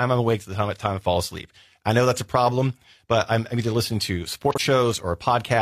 I'm awake to the time, time I fall asleep. I know that's a problem, but I'm, either listening to sports shows or podcasts